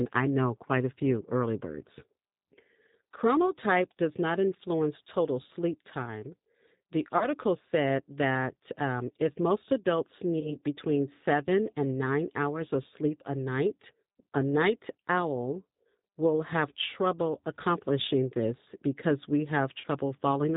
I know quite a few early birds. Chronotype does not influence total sleep time. The article said that um, if most adults need between seven and nine hours of sleep a night, a night owl will have trouble accomplishing this because we have trouble falling